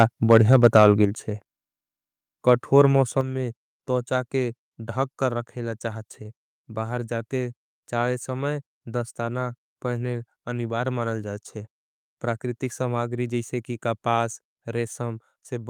बढ़िया बताओगेल है। कठोर मौसम में तवचा के ढख कर रखेला चाहाँचे। बाहर जाते चाए समय दस्ताना पहनेल अनिबार मनल जाएचे। प्रकृतिक समागरी जैसे की कापास, रेशम, सेब